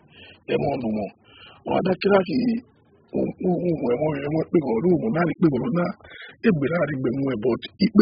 emohumo okha kira khi umiomo wewe aire ekpe ghoro na egbe khari khueni but